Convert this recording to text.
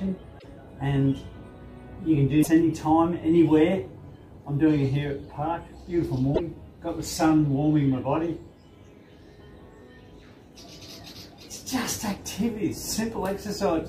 and you can do anytime, anywhere. I'm doing it here at the park, beautiful morning, got the sun warming my body. just activities, simple exercise